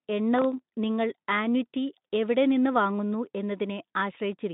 എണ്ണവും നിങ്ങൾ ആന്വിറ്റി എവിടെ നിന്ന് വാങ്ങുന്നു എന്നതിനെ ആശ്രയിച്ചിരിക്കും.